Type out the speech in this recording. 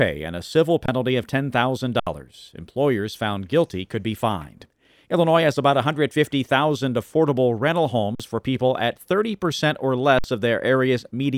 pay and a civil penalty of $10,000. Employers found guilty could be fined. Illinois has about 150,000 affordable rental homes for people at 30% or less of their area's median